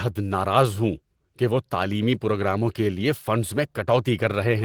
حد ناراض ہوں کہ وہ تعلیمی پروگراموں کے لیے فنڈز میں کٹوتی کر رہے